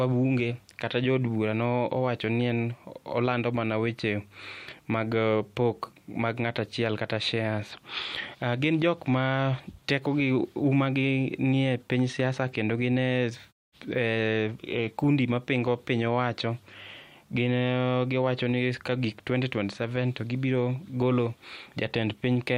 wabunge kata jo od bura nowacho ni en olando mana weche mag pok mag ng'at achiel kata shares. Gin jok ma tekogi uma gi nie piny siasa kendo gin e kundi mapingo piny owacho. Gin giwacho ni kagik twenty twenty seven to gibiro golo jatend piny